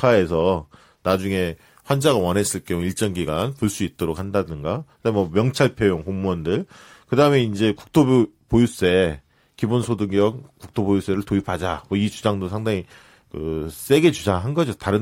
녹화해서 나중에 환자가 원했을 경우 일정 기간 볼 수 있도록 한다든가, 그다음 뭐 명찰표용 공무원들, 그다음에 이제 국토부 보유세 기본소득형 국토보유세를 도입하자, 뭐 이 주장도 상당히 그 세게 주장한 거죠. 다른